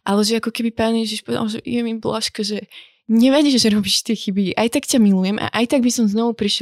Ale že ako keby pán Ježiš povedal, že je mi Blažka, že nevadí, že robíš tie chyby, aj tak ťa milujem a aj tak by som znovu prišiel